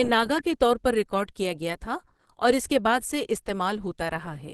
'ناگا' کے طور پر ریکارڈ کیا گیا تھا اور اس کے بعد سے استعمال ہوتا رہا ہے۔